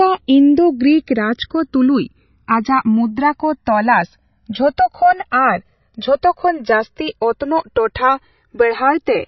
Indo Greek ᱨᱟᱡᱽ ᱠᱚ ᱛᱩᱞᱩᱪ ᱟᱡᱟᱜ ᱢᱩᱫᱫᱨᱟ ᱠᱚ ᱛᱚᱞᱟᱥ ᱡᱷᱚᱛᱚᱠᱷᱚᱱ ᱟᱨ ᱡᱷᱚᱛᱚᱠᱷᱚᱱ ᱡᱟᱹᱥᱛᱤ ᱚᱛᱱᱚᱜ ᱴᱚᱴᱷᱟ ᱵᱮᱲᱦᱟᱣᱛᱮ